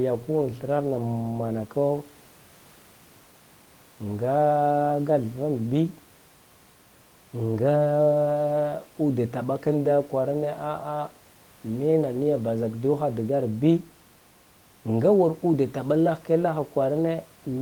anfuwa tharnan manako nga gaffan bi nga uɗe taɓakanda kwarane a'a mena niya bazak duha dger bi ngar war ude taba khke lakhe kwarane